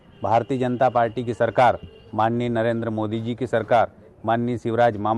Bharatiya Janata party की सरकार माननीय नरेंद्र मोदी जी की सरकार माननीय शिवराज मामा